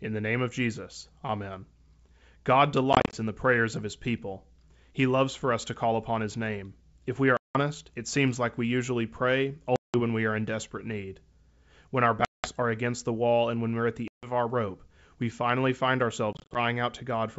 In the name of Jesus, Amen. God delights in the prayers of his people. He loves for us to call upon his name. If we are honest, it seems like we usually pray only when we are in desperate need. When our backs are against the wall and when we're at the our rope, we finally find ourselves crying out to God